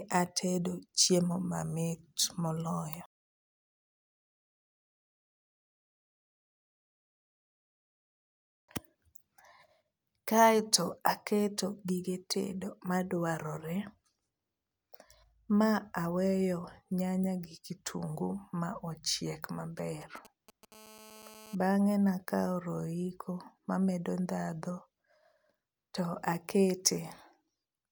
atedo chiemo mamit moloyo, kaeto aketo gige tedo maduarore ma aweyo nyanya gi kitungu ma ochiek maber, bang'e ne akawo royco mamedo dhadho to akete,